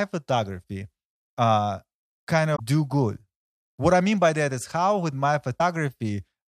photography, uh, kind do good? What I mean by that is how, with my photography,